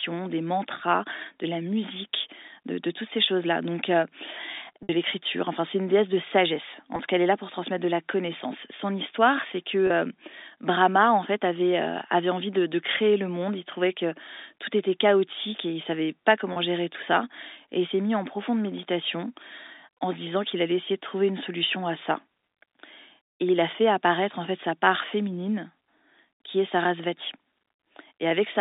des mantras, de la musique, de, toutes ces choses-là. Donc, euh, de l'écriture. Enfin, c'est une déesse de sagesse. En tout cas, elle est là pour transmettre de la connaissance. Son histoire, c'est que euh, Brahma, en fait, avait, avait envie de, créer le monde. Il trouvait que tout était chaotique et il savait pas comment gérer tout ça. Et il s'est mis en profonde méditation en se disant qu'il allait essayer de trouver une solution à ça. Et il a fait apparaître en fait sa part féminine, qui est Sarasvati. Et avec